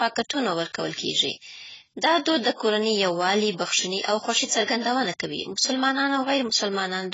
پاکټونه ورکول کېږي. دا دود د کورنۍ یووالي، بخښنې، او خوښۍ څرګندونه کوي. مسلمانان او غیرمسلمانان